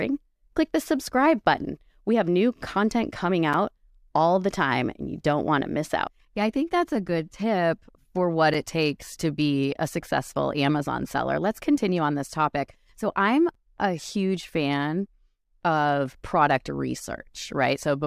hearing, click the subscribe button. We have new content coming out all the time, and you don't want to miss out. Yeah, I think that's a good tip for what it takes to be a successful Amazon seller. Let's continue on this topic. So, I'm a huge fan of product research, right? So,